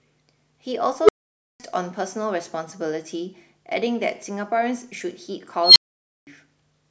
he also on personal responsibility adding that Singaporeans should heed calls leave